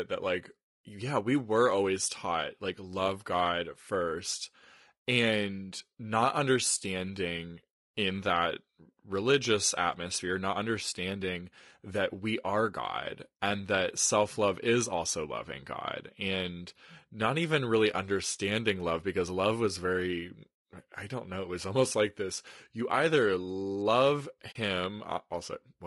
that like yeah, we were always taught like love God first and not understanding in that religious atmosphere, not understanding that we are God and that self love is also loving God, and not even really understanding love because love was very I don't know. It was almost like this. You either love him, uh, also,